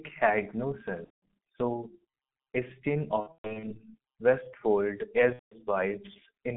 had no son, so Eystein obtained Vestfold as wife's